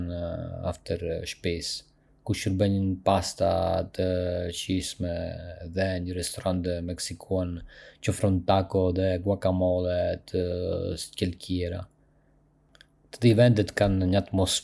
afër shtëpisë, ku shërbejnë një pasta të shijshme, dhe një restorant meksikan që ofron taco dhe guacamole të shkëlqyera. Të dy vendet kanë një